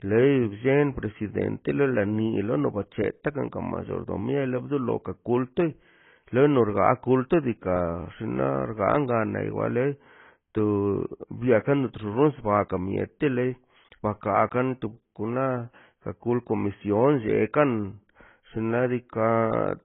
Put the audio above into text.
ḻei bllen presidente ḻe ḻa ni lono bac̱hetaꞌ gan ka machordomia dolo lo kulte leno rga kulte diikaꞌ xinaꞌ rganrgan waḻe to byakan xuxunzə ba biaka miete ḻe bakaakan tu tuka to kul comision llekan llinnaꞌ diika